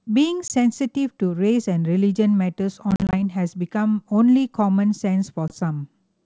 being sensitive to race and religion matters online has become only common sense for some